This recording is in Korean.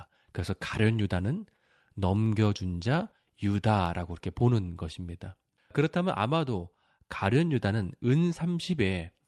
그래서 가련 유다는 넘겨준 자 유다라고 이렇게 보는 것입니다. 그렇다면 아마도 가련 유다는 은 30에